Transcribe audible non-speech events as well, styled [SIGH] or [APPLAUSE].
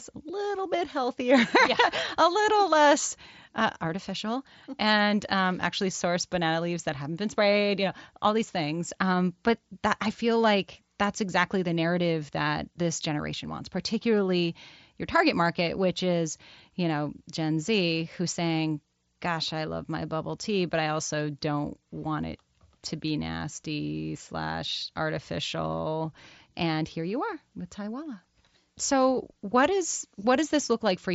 a little bit healthier, yeah. [LAUGHS] a little less uh, artificial, and um, actually source banana leaves that haven't been sprayed, you know, all these things. Um, but that I feel like that's exactly the narrative that this generation wants, particularly your target market, which is, you know, Gen Z, who's saying, gosh, I love my bubble tea, but I also don't want it to be nasty slash artificial. And here you are with Taiwala so what is what does this look like for